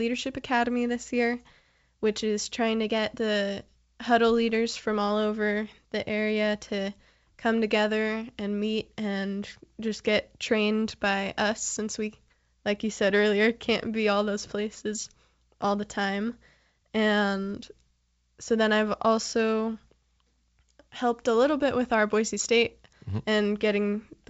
leadership academy this year, which is trying to get the huddle leaders from all over the area to come together and meet and just get trained by us since we like you said earlier can't be all those places all the time. And so then I've also helped a little bit with our Boise State mm-hmm. and getting